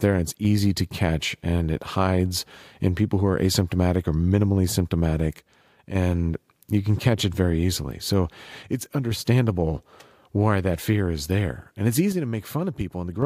there, and it's easy to catch, and it hides in people who are asymptomatic or minimally symptomatic, and you can catch it very easily. So it's understandable why that fear is there. And it's easy to make fun of people in the